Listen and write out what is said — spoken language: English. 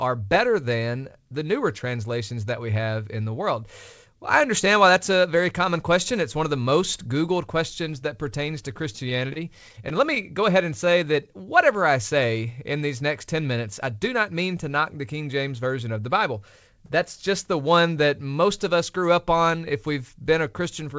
are better than the newer translations that we have in the world? Well, I understand why that's a very common question. It's one of the most Googled questions that pertains to Christianity. And let me go ahead and say that whatever I say in these next 10 minutes, I do not mean to knock the King James Version of the Bible. That's just the one that most of us grew up on if we've been a Christian for